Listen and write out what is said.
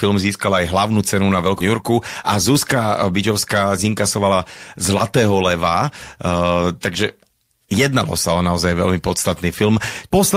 film získala aj hlavnú cenu na veľkom New Yorku a Zuzka Biďovská zinkasovala Zlatého leva, uh, takže Jednalo sa o naozaj veľmi podstatný film. Posledný